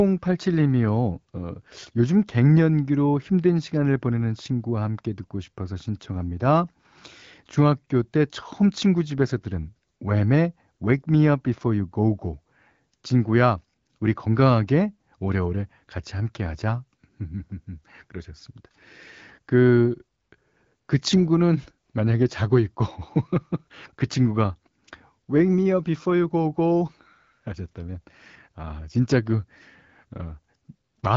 3087님이요. 어, 요즘 갱년기로 힘든 시간을 보내는 친구와 함께 듣고 싶어서 신청합니다. 중학교 때 처음 친구 집에서 들은 웸의 Wake Me Up Before You Go Go. 친구야, 우리 건강하게 오래오래 같이 함께하자. 그러셨습니다. 그, 그 친구는 만약에 자고 있고, 그 친구가 Wake Me Up Before You Go Go 하셨다면, 아, 진짜 그, 어,